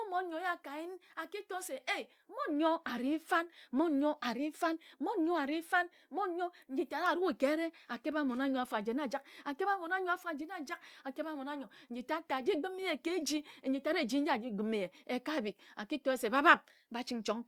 mmon nyo ye a ka yen a ki to ei mmon nyo a ri fan, mmon nyo a ri fan mmon nyo a ri fan mmon nyo nji tat a rue ke etimere a nora mmon anyo afo a jena a jak, a kebha mmon anyo afo a jena a jak a kebha mmon anyo nji tat ta a ji gbəme ye ka eji n ji tat e ji nji a ji gbəme ye e ka nob, e ka bhik a ki to ye se bab bab ba ching e kuri bak ching chong